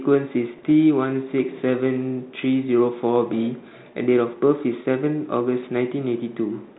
sequence IS T one six seven three Zero four B and Date of birth IS seven August nineteen eighty two